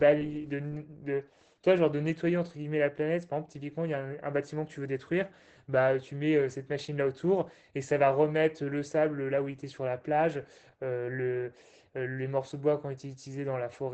balayer, de, n- de, toi, genre de nettoyer entre guillemets la planète. Par exemple, typiquement, il y a un, un bâtiment que tu veux détruire, bah tu mets euh, cette machine-là autour et ça va remettre le sable là où il était sur la plage, euh, le, euh, les morceaux de bois qui ont été utilisés dans la forêt